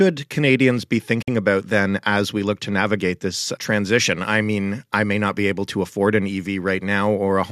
should Canadians be thinking about then as we look to navigate this transition? I mean, I may not be able to afford an EV right now or a